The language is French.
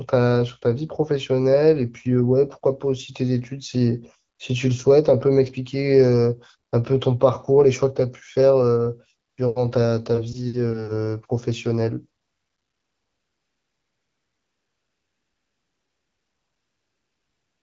ta, sur ta vie professionnelle, et puis euh, ouais, pourquoi pas aussi tes études si, si tu le souhaites, un peu m'expliquer euh, un peu ton parcours, les choix que tu as pu faire euh, durant ta, ta vie euh, professionnelle.